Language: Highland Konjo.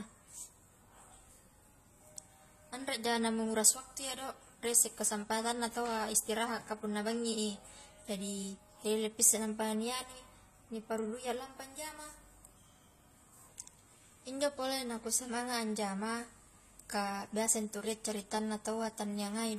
anreja namenguras waktu iya do, rie se kesempatanna taua istirahat kapunna bangi i jadi eleppi isse nampa ni anui di paruruia lampa njama, injo pole na kusemangat anjama kah biasa ntu rie caritanna tawwa tang niangai